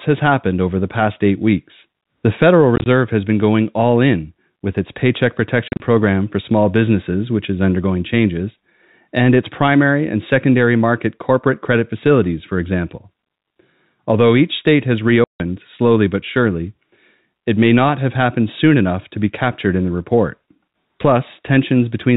has happened over the past eight weeks. The Federal Reserve has been going all in with its Paycheck Protection Program for small businesses, which is undergoing changes, and its primary and secondary market corporate credit facilities, for example. Although each state has reopened slowly but surely, it may not have happened soon enough to be captured in the report. Plus, tensions between